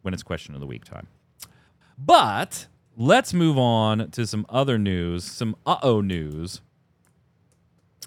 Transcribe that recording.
when it's question of the week time. But let's move on to some other news, some uh oh news.